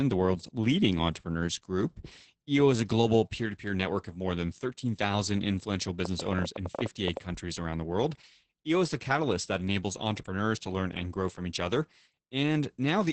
the world's leading entrepreneurs group. EO is a global peer to peer network of more than 13,000 influential business owners in 58 countries around the world. EO is the catalyst that enables entrepreneurs to learn and grow from each other. And now the